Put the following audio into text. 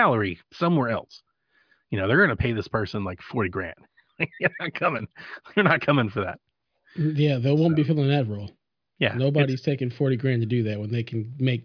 salary somewhere else. You know, they're going to pay this person like 40 grand. You're not coming. You're not coming for that. Mm, yeah, they won't be filling that role. Yeah. Nobody's taking 40 grand to do that when they can make